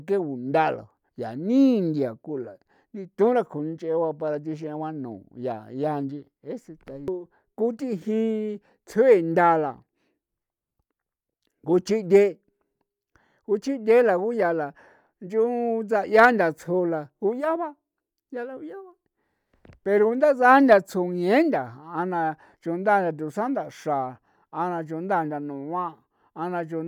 kee kundara yaa nii ya ku la kunchee ba para dexian ba nu ku yaa yaa nchee se ko ti jiithuen ndala kuchidee kuchidee la guu yala yoo ndayaa ntha tsjo la uyaa ba yaa uyaa la pero nda tsaa ntha tsjo ñeentha ja'a na chunda ntha thusan ndaxra chunda ntha thu sa ndaxru a na chuanda